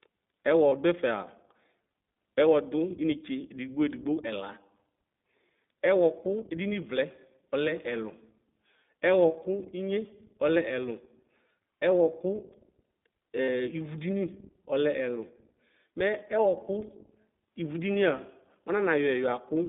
Ɛwɔ dʋɛfɛa ɛwɔ dʋ inetse edigbo edigbo ɛla awɔkʋ edini wlɛ ɔlɛ ɛlʋ ɛwɔkʋ inye ɔlɛ ɛlʋ ɛwɔkʋ ivʋdini ɔlɛ ɛlʋ mɛ ɛwɔkʋ ivʋdinia ɔnanayɔɛ yɔakʋ